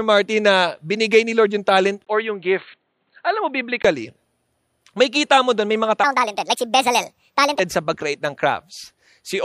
Martin, na binigay ni Lord yung talent or yung gift. Alam mo, biblically, may kita mo doon, may mga taong talented. Like si Bezalel, talented sa pag-create ng crafts. Si